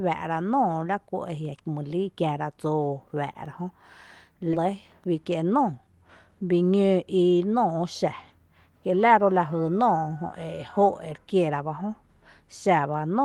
juaa’ra nóoó lakú eajia’ mylíi kiära dsóo re juáara jö, la’ lɇ juí kié’ nóoó bii ñǿǿ ii nóoó xa kílaro la jy nóoó jö joo’ ere kiera ba Jónɇ, x aba